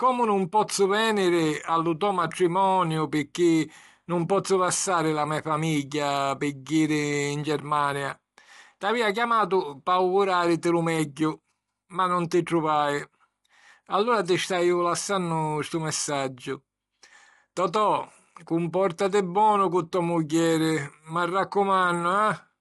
nun pozzu vèniri a lu to matrimoniu pirchì nun pozzu làssari la me famigghia pi jiri 'n Germania, t'avìa chiamatu p'auguràriti lu megghiu; ma nun ti truvai. Allura ti staju lassannu stu messaggiu. Totò: cumpòrtati bonu cu to mugghieri, m'arraccumannu; ah?